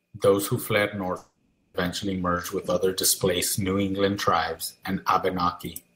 Those who fled northward eventually merged with other displaced New England tribes and Abenaki.